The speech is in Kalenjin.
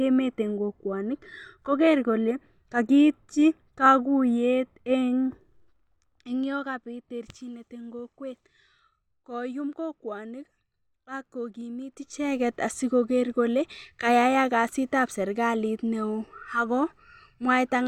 emet eng' kokwonik koker kole kakiityi kakuyet eng' yo kabit terchinet eng' kokwet koyum kokwonik akokimit icheget asikoker kole kayayak kasitab serikalit neo akomwaita